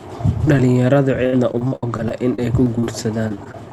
Dhalinyaradu cidna uma ogola in ay ku quudhsadaan.